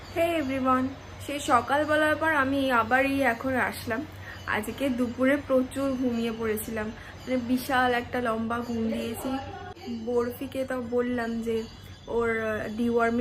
হে everyone সেই সকালবেলার পর আমি আবারই এখন আসলাম আজকে দুপুরে প্রচুর ঘুমিয়ে পড়েছিলাম মানে বিশাল একটা লম্বা ঘুম দিয়েছি বরফিকে তো বললাম যে ওর ডিওয়ার্মিং